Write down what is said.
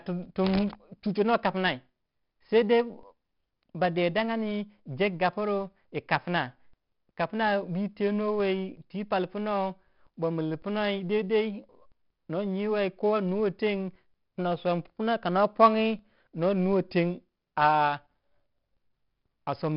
tu bo chuchonoi kapnai saidai ba de dangani jegu gauru yi kapma. kapma bwi tendo wei twi pal pmau ba mipume puna son tu kar no pongi no nuwei teng a somma